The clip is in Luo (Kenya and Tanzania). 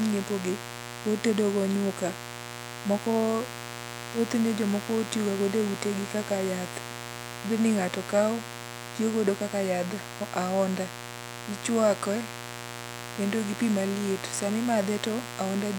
manonyiepo gi pod tedogo nyuka, thothne jomoko tiyogagodo e utegi kaka yath dhi ni ng'ato kawo tiyogo kaka yadh ahonda ichwake kendo gi pi maliet samimadhe to aho0nda